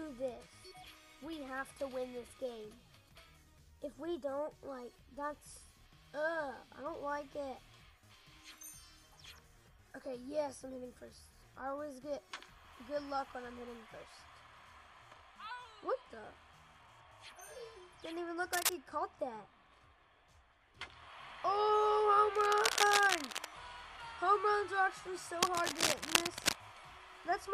this. We have to win this game. If we don't, like, that's... Ugh, I don't like it. Okay, yes, I'm hitting first. I always get good luck when I'm hitting first. What the? Didn't even look like he caught that. Oh, home run! Home runs are actually so hard to hit in this. That's